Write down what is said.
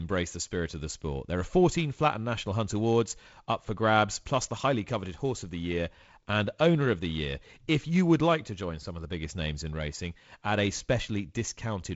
embrace the spirit of the sport. There are 14 flat and national hunt awards up for grabs, plus the highly coveted horse of the year and owner of the year. If you would like to join some of the biggest names in racing at a specially discounted